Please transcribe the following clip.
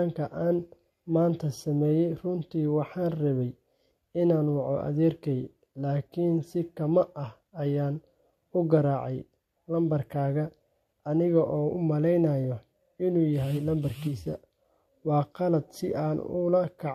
aan maanta sameeyey-runtii waxaan rabay inaan waco adeerkay, laakiin si kama' ah ayaan u garaacay nambarkaaga aniga oo u maleynaya inuuyahay nambarkiisa. Waa qalad si aan ula kac